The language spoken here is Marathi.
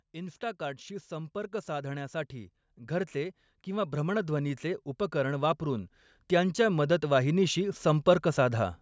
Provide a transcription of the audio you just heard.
इन्स्टाकार्टशी संपर्क साधण्यासाठी घरचे किंवा भ्रमणध्वनीचे उपकरण वापरून त्यांच्या मदतवाहिनीशी संपर्क साधा.